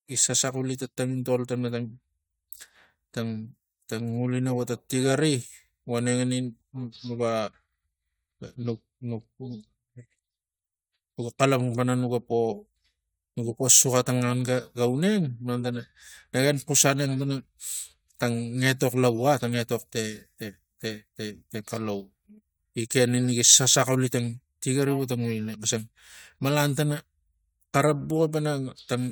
Gi sasaxuli tang tangintol tana tang tang tang tang ngulina vo tang tigari vonengari nu nuk nuga nuk- nuk- nuk nuk nuga xalapang pana nuga po- nuga po suxa ta ngan ga uneng malan tana nak ken xus aneng pana tang etok lavu a ta etok te- te- te kalau gi ken ini gi saxaxuli tang tigani vo tang ngulina xisang malan tana xara buxi pana tang